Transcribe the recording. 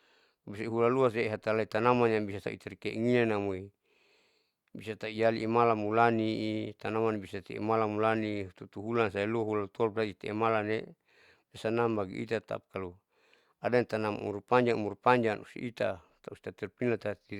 husi ulalua hise ataloi tanaman bisatari ikeinginan amoi bisa taiyali malan mulani ii itanaman bisati amulani tutuhulan sailoho hula tolo braiiamalan nee snama bagi itatau kalo adatanam umurpanjang umur panjang husi ita, usa itati husaina